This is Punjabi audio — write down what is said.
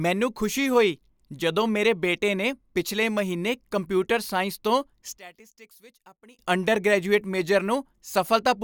ਮੈਨੂੰ ਖੁਸ਼ੀ ਹੋਈ ਜਦੋਂ ਮੇਰੇ ਬੇਟੇ ਨੇ ਪਿਛਲੇ ਮਹੀਨੇ ਕੰਪਿਊਟਰ ਸਾਇੰਸ ਤੋਂ ਸਟੈਟਿਸਟਿਕਸ ਵਿੱਚ ਆਪਣੀ ਅੰਡਰਗਰੈਜੂਏਟ ਮੇਜਰ ਨੂੰ ਸਫ਼ਲਤਾਪੂਰਵਕ